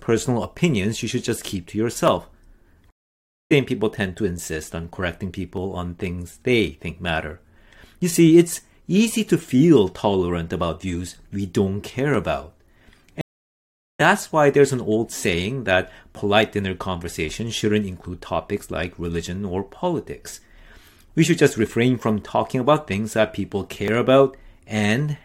personal opinions you should just keep to yourself same people tend to insist on correcting people on things they think matter. You see, it's easy to feel tolerant about views we don't care about. And that's why there's an old saying that polite dinner conversation shouldn't include topics like religion or politics. We should just refrain from talking about things that people care about and